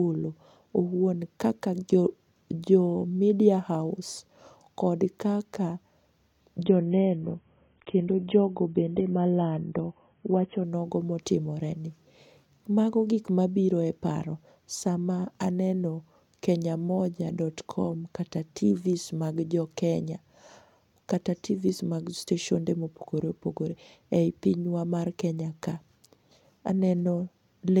golo owuon kaka jo media house kod kaka joneno kendo jogo bendoe malando wacho nogo motimore negi. Mago gik mabiro e paro sama aneno KENYAMOJA.com kata TVs mag jokenya, kata TVs mag steshonde mopogore opogore ei pinywa mar Kenya ka. Aneno